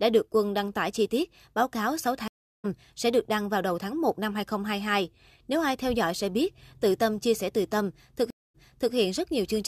đã được quân đăng tải chi tiết. Báo cáo 6 tháng năm sẽ được đăng vào đầu tháng 1 năm 2022. Nếu ai theo dõi sẽ biết, Tự Tâm Chia sẻ Tự Tâm thực hiện rất nhiều chương